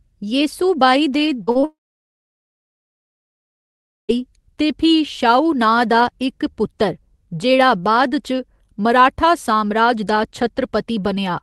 येसुबाई दे दो बाई ते फ्ही शाहू नांऽ दा इक पुत्तर, जेह्‌‌ड़ा बाद च मराठा सामराज दा छत्रपति बनेआ।